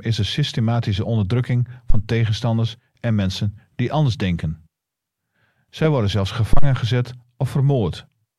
is de systematische onderdrukking van tegenstanders en mensen die anders denken. Zij worden zelfs gevangen gezet of vermoord